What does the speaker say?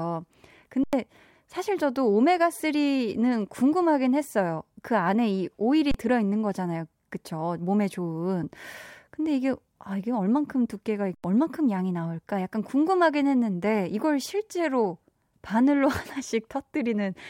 근데 사실 저도 오메가3는 궁금하긴 했어요. 그 안에 이 오일이 들어있는 거잖아요. 그쵸? 몸에 좋은. 근데 이게, 아, 이게 얼만큼 두께가, 이게 얼만큼 양이 나올까? 약간 궁금하긴 했는데, 이걸 실제로 바늘로 하나씩 터뜨리는